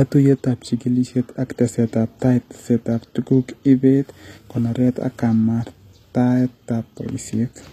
Katuiyetap chigilisyet ak tesetap tai, tesetap tuguuk, ibeet, konoret ak kamartaet ak boisyet